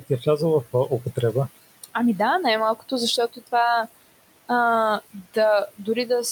ти е влязъл в употреба. Ами да, най-малкото, защото това а, да, дори да